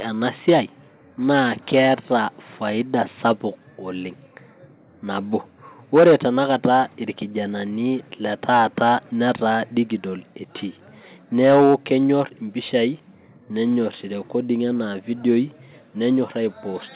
ena siai naa keeta faida SAPUK oleng' nabo, ore tenakata irkijanani letanakata netaa dijital etii, neaku kennyorr empishai, nenyorr irekoding enaa ividiioi nenyorr aiposto.